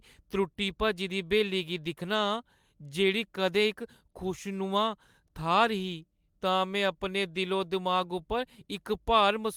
त्रुट्टी-भज्जी दी ब्हेली गी दिक्खना आं, जेह्ड़ी कदें इक खुशनुमा थाह्‌र ही तां में अपने दिलो-दिमाग उप्पर इक भार